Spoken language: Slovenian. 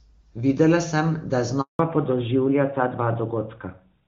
Videla sem, da znova podoživlja ta dva dogodka.